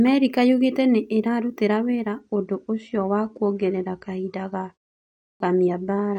Amerika yugite niirarutira wira undũ ucio wa kũongerera kahinda ga kurugamia mbara.